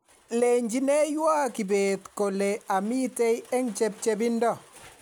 lechineiwo kibet kole amitei eng' chepchepindo